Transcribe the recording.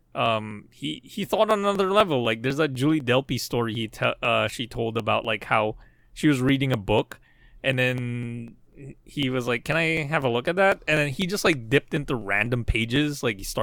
um he he thought on another level like there's that julie delpy story he te- uh she told about like how she was reading a book and then he was like can i have a look at that and then he just like dipped into random pages like he